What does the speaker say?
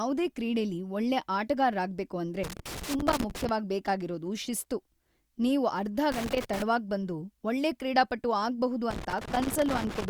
ಯಾವ್ದೇ ಕ್ರೀಡೆಲಿ ಒಳ್ಳೆ ಆಟಗಾರ್ರಾಗ್ಬೇಕು ಅಂದ್ರೆ ತುಂಬಾ ಮುಖ್ಯವಾಗ್‌ ಬೇಕಾಗಿರೋದು ಶಿಸ್ತು. ನೀವು ಅರ್ಧ ಗಂಟೆ ತಡವಾಗ್ ಬಂದು ಒಳ್ಳೆ ಕ್ರೀಡಾಪಟು ಆಗ್ಬಹುದು ಅಂತ ಕನ್ಸಲ್ಲೂ ಅನ್ಕೋಬೇಡಿ.